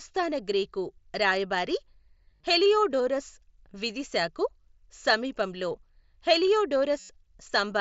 ఆస్థాన గ్రీకు రాయబారి హెలియోడోరస్ విదిశాకు సమీపంలో హెలియోడోరస్ స్తంభాన్ని